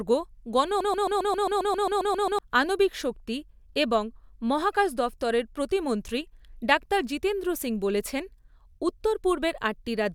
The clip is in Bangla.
গণ আণবিক শক্তি এবং মহাকাশ দফতরের প্রতিমন্ত্রী ডাক্তার জিতেন্দ্র সিং বলেছেন, উত্তর পূর্বের আটটি